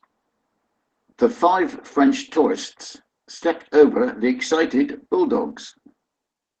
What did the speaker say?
The five French tourists stepped over the excited bulldogs.